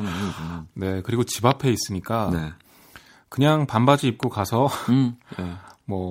요즘. 네, 그리고 집 앞에 있으니까 네. 그냥 반바지 입고 가서 음, 네. 뭐